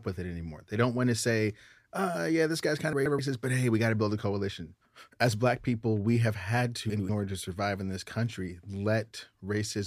with it anymore. They don't want to say, uh, yeah, this guy's kind of a racist, but hey, we got to build a coalition. As black people, we have had to, in order to survive in this country, let racism